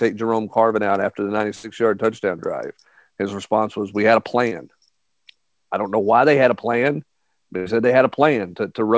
take Jerome Carvin out after the 96 yard touchdown drive. His response was, We had a plan. I don't know why they had a plan, but he said they had a plan to, to